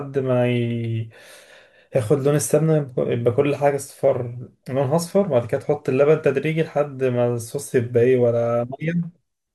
لحد ما ي... ياخد لون السمنة يبقى يبقى كل حاجة أصفر لونها أصفر وبعد كده تحط اللبن تدريجي لحد ما الصوص يبقى إيه ولا مية